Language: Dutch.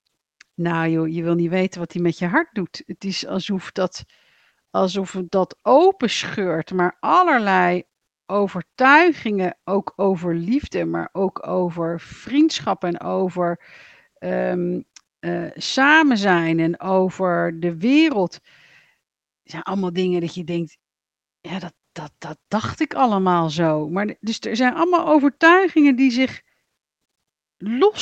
nou joh, je wil niet weten wat die met je hart doet. Het is alsof dat alsof dat openscheurt, maar allerlei overtuigingen, ook over liefde, maar ook over vriendschap en over um, samen zijn en over de wereld. zijn allemaal dingen dat je denkt, ja, dat, dat, dat dacht ik allemaal zo. Maar dus er zijn allemaal overtuigingen die zich